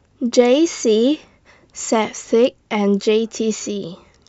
J C and J T C